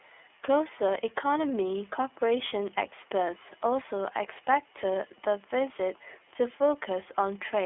closer economy cooperation experts also expect the visit to focus on trade